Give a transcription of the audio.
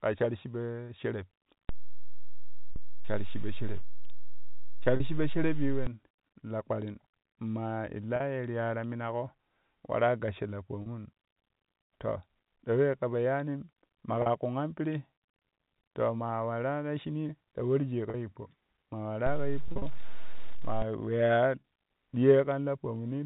ka shar shiɓi shereb shar shibo shereb shar shiɓo sherebi wen? La kparin maa illa ye riya ta minaƙo waraa gassho la pomun to doo we kɛ po yaanim maƙa kungan piri to maa waraa ta ohinii ra warjui ka yippo maa waraa ta ohinii ta warjui ka yippo maa waraaa ka yippo ma weya diyo kan lapomuni